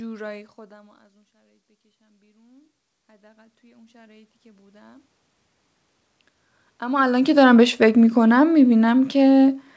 جورایی خودم رو از اون شرایط بکشم بیرون حداقل توی اون شرایطی که بودم اما الان که دارم بهش فکر میکنم میبینم که